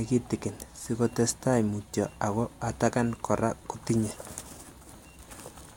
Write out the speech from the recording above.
negitigin sikotesetai mutyoo ago atakan koraa kotinyee